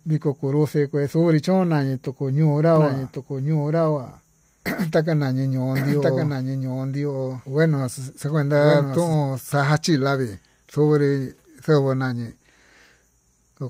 niku kunruxi kué kunii choná nituku ñonrá ajan taka ñanii non ndió ngueno xakuan tón cha'a tilavii xakua kunani